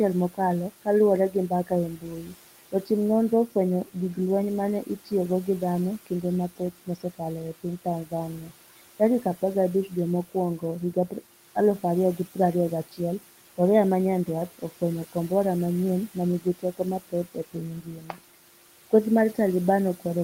mokalo kaluore gi mbaka e mbui. Jotim nonro ofwenyo gig lweny mane itiyogo gi dhano kinde mathoth mosekalo e piny Tanzania. Tarik 15 dwe mokwongo higa 2021 korea manyandwat ofwenyo kombora manyien manigi teko mathoth e piny ngima. Kweth mar Taliban okwero